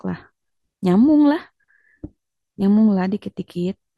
lah. Nyambung lah. Nyambung lah dikit-dikit